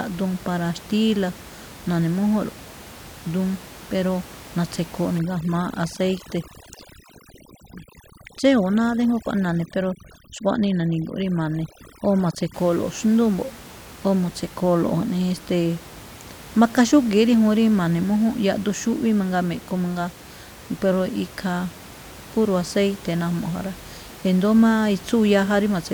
yaꞌduun para xtíla̱, na̱ne̱mújúnꞌlo̱ꞌ duun, pero na̱tse̱kho̱o̱ ne̱ ga̱jma̱á aceite. Tséyo̱o̱ náá dí jngó kuaꞌnii na̱ne̱, pero xkuaꞌnii na̱ni̱gu̱ꞌ rí ma̱ne̱, o ma̱tse̱kho̱o̱lo̱ꞌ xndú mbo̱ꞌ, o mu̱tse̱kho̱o̱lo̱ꞌ ja̱ꞌnii, e̱ste̱e̱, maka xúgi̱í rí juun rí ma̱ne̱mújúnꞌ yaꞌduun xúꞌví mangaa me̱ꞌkho mangaa, pero ikhaa puro aceite najmuꞌ ja rá. E̱ndo̱ó má itsúu yaja rí